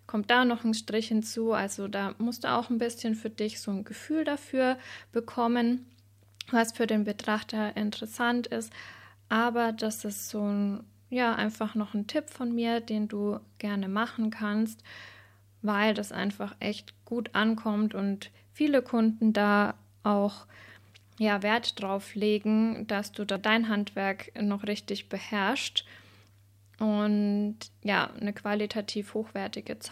kommt da noch ein Strich hinzu. Also da musst du auch ein bisschen für dich so ein Gefühl dafür bekommen, was für den Betrachter interessant ist. Aber das ist so ein, ja einfach noch ein Tipp von mir, den du gerne machen kannst, weil das einfach echt gut ankommt und viele Kunden da auch ja, Wert drauf legen, dass du da dein Handwerk noch richtig beherrschst Und ja, eine qualitativ hochwertige